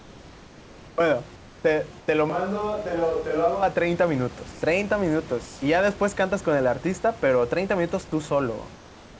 Bueno, te, te lo mando, te lo, te lo hago a 30 minutos. treinta minutos. Y ya después cantas con el artista, pero 30 minutos tú solo.